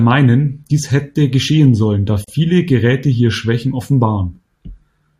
meinen, dies hätte geschehen sollen, da viele Geräte hier Schwächen offenbaren.